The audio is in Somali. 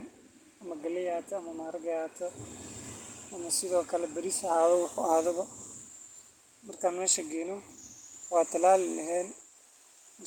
ama galeey haahato ama maharage haahato, ama Sidhokale bariis haahado wuxu ahado ba, markan mesha geyno, wan talaali lahen,